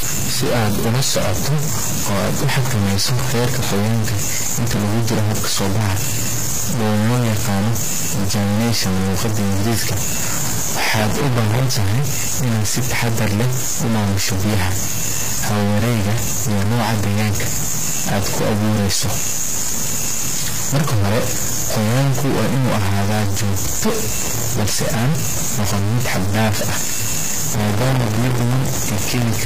Si aad ula socoto oo aad uqimeyso habka qoyaanka oo loo yaqaano jamineeshon, waxaad ubahan tahay inaad si taxadar leh umamusho biyaha, aad ku abuureso, marka hore qoyanka waa inuu noqdo mid joogta ah,